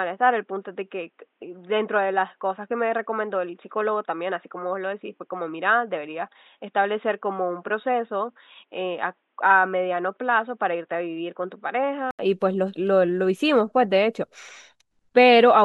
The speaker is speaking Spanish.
malestar. El punto es de que c- dentro de las cosas que me recomendó el psicólogo también, así como vos lo decís, fue como, mira, deberías establecer como un proceso eh, a, a mediano plazo para irte a vivir con tu pareja y pues lo, lo, lo hicimos pues de hecho, pero